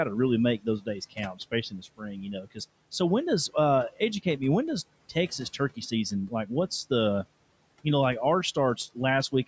to really make those days count, especially in the spring, you know, because so when does, uh, educate me, when does Texas turkey season, like, what's the, you know, like ours starts last week